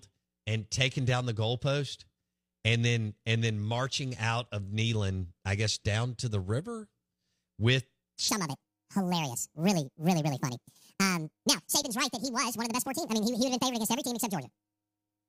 and taking down the goalpost and then and then marching out of Neyland, I guess down to the river with some of it. Hilarious. Really, really, really funny. Um, now, Saban's right that he was one of the best four teams. I mean, he he would have been favored against every team except Georgia.